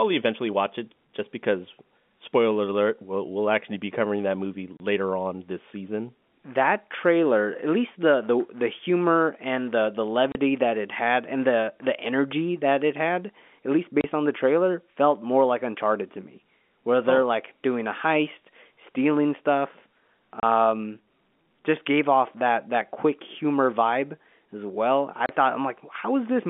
probably eventually watch it just because spoiler alert, we'll, we'll actually be covering that movie later on this season. That trailer, at least the, the, the humor and the, the levity that it had and the, the energy that it had, at least based on the trailer, felt more like Uncharted to me. Where they're oh. like doing a heist, stealing stuff, um, just gave off that that quick humor vibe as well. I thought I'm like, how is this